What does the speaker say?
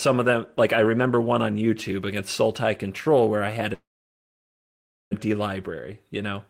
Some of them, like I remember one on YouTube against Sultai Control where I had empty library, you know,